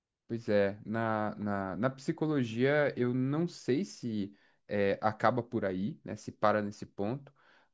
Pois é, na, na, na psicologia eu não sei se eh, acaba por aí, né, se para nesse ponto.